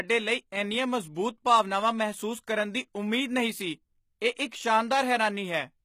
ਲਈ ਇੰਨੀਆਂ ਮਜ਼ਬੂਤ ਭਾਵਨਾਵਾਂ ਮਹਿਸੂਸ ਕਰਨ ਦੀ ਉਮੀਦ ਨਹੀਂ ਸੀ ਇਹ ਇੱਕ ਸ਼ਾਨਦਾਰ ਹੈਰਾਨੀ ਹੈ